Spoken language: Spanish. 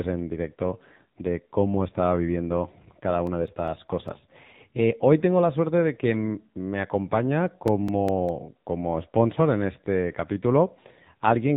en directo de cómo estaba viviendo cada una de estas cosas. Eh, hoy tengo la suerte de que me acompaña como, sponsor en este capítulo alguien